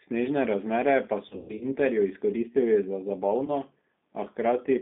Snežne razmere pa so pri Interju izkoristili za zabavno, a hkrati